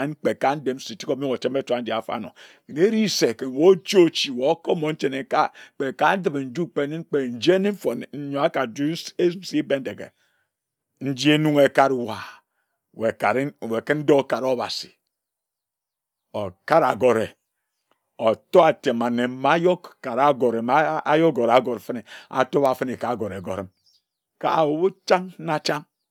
yen kpe ka ndiem se tik omong ocheme echo-eh anji afo a nor. Eri se, kǝn we oji-och we okor monche nenkae, kpe ka ndib-eh nju kpe yen kpe nyen, kpe njen-ne yor aka due nsi Bendeghe nji ehnung ekari wa, kǝn doi okare Obasi, Okare agore. Otor atem-ane mma ahyi Okare agore mma ayi ogore-agore atobha fenne ka agore egorem. Ka ohbu chang na chang.